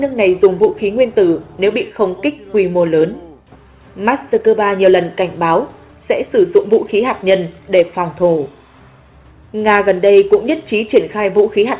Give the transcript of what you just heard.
nước này dùng vũ khí nguyên tử nếu bị không kích quy mô lớn. Moscow nhiều lần cảnh báo sẽ sử dụng vũ khí hạt nhân để phòng thủ. Nga gần đây cũng nhất trí triển khai vũ khí hạt